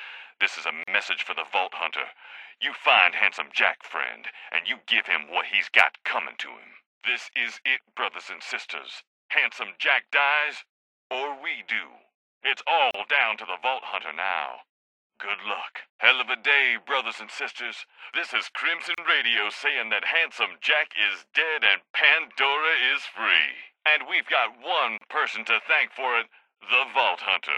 This is a message for the Vault Hunter. You find Handsome Jack, friend, and you give him what he's got coming to him. This is it, brothers and sisters. Handsome Jack dies, or we do. It's all down to the Vault Hunter now. Good luck. Hell of a day, brothers and sisters. This is Crimson Radio saying that Handsome Jack is dead and Pandora is free. And we've got one person to thank for it the Vault Hunter.